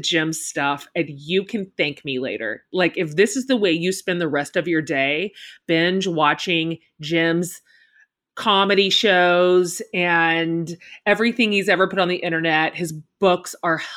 Jim's stuff and you can thank me later. Like if this is the way you spend the rest of your day, binge watching Jim's comedy shows and everything he's ever put on the internet. His books are